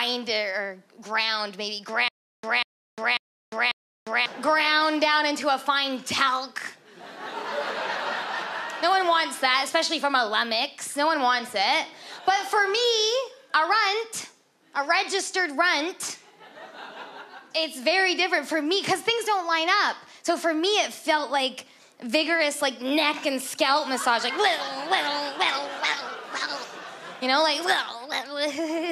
Grinder or ground, maybe ground. ground down into a fine talc. No one wants that, especially from a lummox. No one wants it. But for me, a runt, a registered runt, it's very different for me because things don't line up. So for me, it felt like vigorous, like neck and scalp massage, like little, little, little, little, little. You know, like little, little, little,